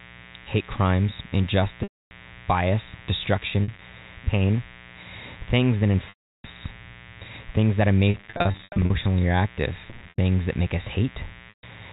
hate crimes, injustice, bias, destruction, pain. Things that inflame us, things that make us emotionally reactive, things that make us hate,